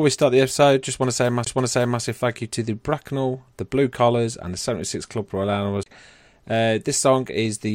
we start the episode, just want to say a massive thank you to the Bracknell, the Blue Collars, and the 76 Club for allowing us Uh, this song is the